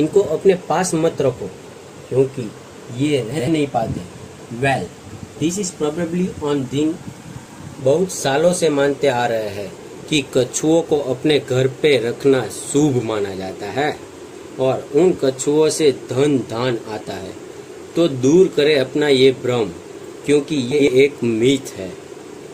इनको अपने पास मत रखो क्योंकि ये रह नहीं पाते well this is probably on दिन बहुत सालों से मानते आ रहे हैं कि कछुओं को अपने घर पे रखना शुभ माना जाता है और उन कछुओं से धन धान आता है तो दूर करे अपना ये भ्रम क्योंकि ये एक मीथ है